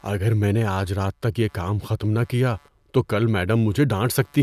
اگر میں نے آج رات تک یہ کام ختم نہ کیا تو کل میڈم مجھے ڈانٹ سکتی